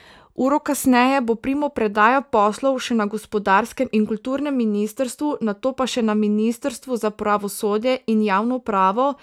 Uro kasneje bo primopredaja poslov še na gospodarskem in kulturnem ministrstvu, nato pa še na ministrstvu za pravosodje in javno upravo,